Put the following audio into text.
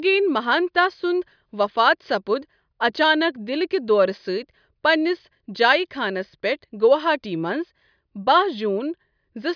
کھاگیٚن مہَانتا سُنٛد وفات سپُد اچانک دلکہِ دورٕ سٕتی پنٔنِس جایہِ خانس پؠٹھ گواہٹی مٕنٛز، ۱۲ جوٗن